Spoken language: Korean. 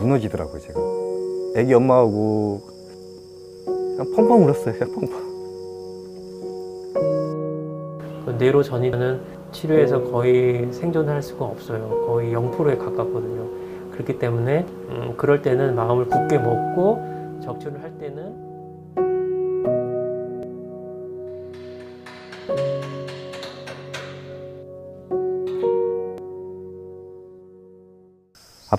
무너지더라고요 제가 애기 엄마하고 그냥 펑펑 울었어요 그냥 펑펑 그 뇌로 전이 되면은 치료에서 거의 생존할 수가 없어요 거의 0%에 가깝거든요 그렇기 때문에 음, 그럴 때는 마음을 굳게 먹고 적출을 할 때는